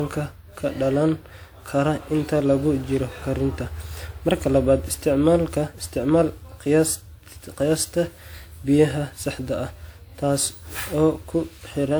kadalan karah inta lagu jiroh karinta, marka lawat isticmaloh qiyaas biyaha saxda aah taaso oo kuxiran